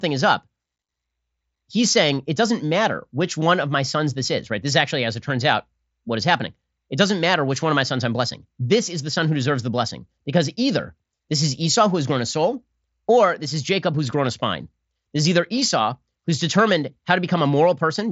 is up. He's saying, it doesn't matter which one of my sons this is, right? This is actually, as it turns out, what is happening. It doesn't matter which one of my sons I'm blessing. This is the son who deserves the blessing. Because either this is Esau who has grown a soul, or this is Jacob who's grown a spine. This is either Esau who's determined how to become a moral person